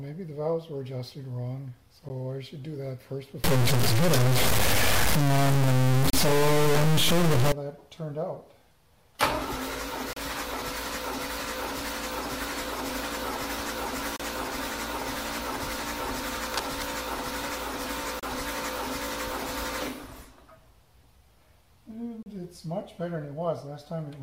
maybe the valves were adjusted wrong, so I should do that first before I took the head off. And um, so let me show you how that turned out. it's much better than it was. Last time it